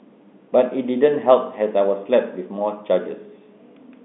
but it didn't help as I was slapped with more charges